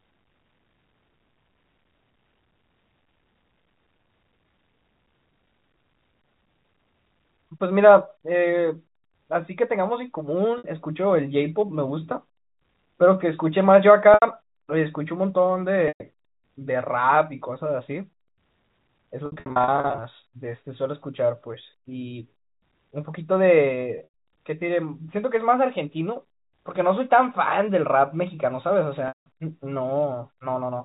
Pues mira, eh, así que tengamos en común, escucho el J-pop, me gusta, pero que escuche más yo acá, eh, escucho un montón de, de rap y cosas así. Es lo que más de este suelo escuchar, pues. Y un poquito de, ¿qué tiene? Siento que es más argentino, porque no soy tan fan del rap mexicano, ¿sabes? O sea, no, no, no, no.